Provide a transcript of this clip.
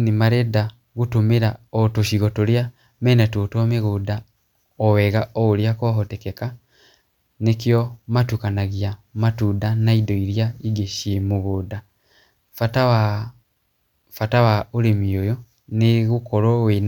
nĩmarenda gũtũmĩra o tũcigo tũrĩa mena tuo twa mĩgũnda o wega o ũrĩa kwahotekeka. Nĩkĩo matukanagia matunda na indo iria ingĩ ciĩ mũgũnda. Bata wa ũrĩmi ũyũ nĩ gũkorwo wĩna